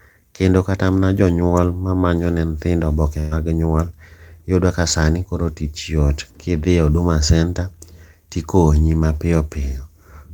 Kendo kata mana jonyuol mamanyo ne nyithindo oboke mag nyuol, iyudo ka sani koro tich yot kidhi Huduma centre tikonyi mapiyo piyo.